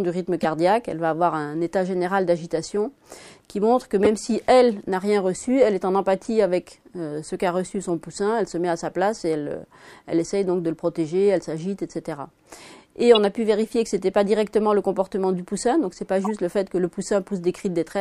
du rythme cardiaque, elle va avoir un état général d'agitation qui montre que même si elle n'a rien reçu, elle est en empathie avec euh, ce qu'a reçu son poussin, elle se met à sa place et elle, elle essaye donc de le protéger, elle s'agite, etc. Et on a pu vérifier que ce n'était pas directement le comportement du poussin, donc ce n'est pas juste le fait que le poussin pousse des cris de détresse,